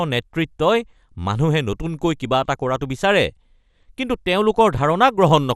নেতৃত্বই মানুহে নতুনকৈ কিবা এটা কৰাটো বিচাৰে কিন্তু তেওঁলোকৰ ধাৰণা গ্ৰহণ